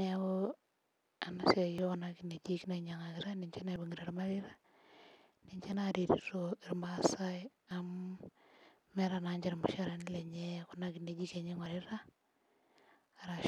neeku keeku Kuna kineji nainyiangakita ninche. naibungita ilpaek. ninche naaretito ilmaasae amu Kuna kineji oshi enye ingorita